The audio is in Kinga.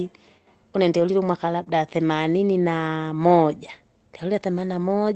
une ndiulile umwaka labda themanini naa moja, ndikalulya themana moja,